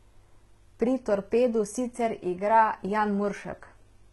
Pri Torpedu sicer igra Jan Muršak.